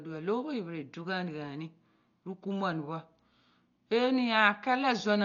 aru aloor pho oye pho refughaani ghaani rukumuan pho eeni aake la